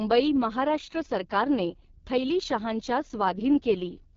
मुंबई महाराष्ट्र सरकारने थैलीशहांच्या स्वाधीन केली.